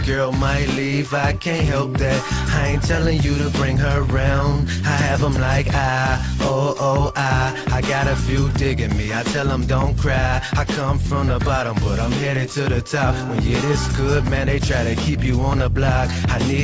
girl might leave I can't help that I ain't telling you to bring her round I have them like I, oh, oh a few digging me. I tell them don't cry. I come from the bottom, but I'm headed to the top. When you're this good, man, they try to keep you on the block. I need